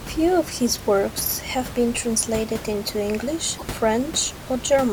Few of his works have been translated into English, French or German.